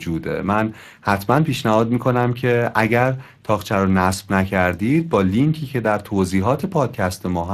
موجوده من حتما پیشنهاد میکنم که اگر تاخچه رو نصب نکردید با لینکی که در توضیحات پادکست ما